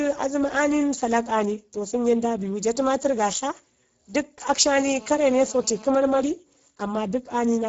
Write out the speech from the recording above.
azəmi aa ni nən salak aa ni, to sən ye nda biwu. Ja təmatərr gaatla dək akshi aa ni karre ne sotai kə marmari amman dək aa ni naa